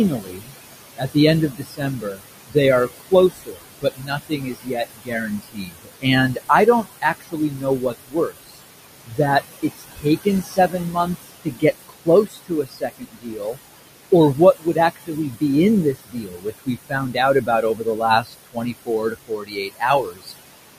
Finally, at the end of December, they are closer, but nothing is yet guaranteed. And I don't actually know what's worse that it's taken seven months to get close to a second deal or what would actually be in this deal, which we found out about over the last 24 to 48 hours,